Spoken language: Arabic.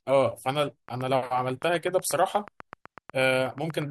اه فانا انا لو عملتها كده بصراحه آه، ممكن بعد